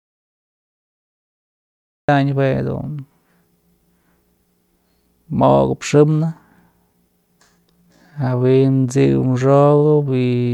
Pues idayn jue jedun ma'okep xëmnë jawi'in t'sip xokëp y